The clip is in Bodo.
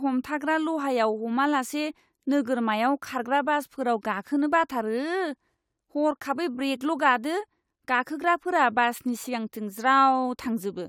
हमथाग्रा लहायाव हमालासे नोगोरमायाव खारग्रा बासफोराव गाखोनो बाथारो। हरखाबै ब्रेकल' गादो, गाखोग्राफोरा बासनि सिगांथिं ज्राव थांजोबो!